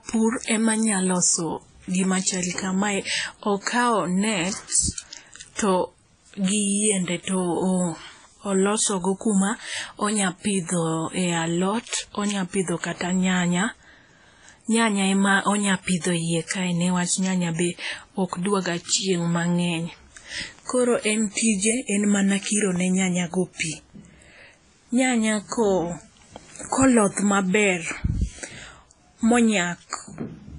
Japur ema nya loso gima chal kamae . Okawo net to gi yiende to oloso go kuma onya pidho e alot, onya pidho kata nyanya. Nyanya ema onya pidhe iye ka newach nyanya be ok dwa ga chieng mangeny. Koro tije en mana kiro ne nyanya go pii nyanya ko koloth maber monyak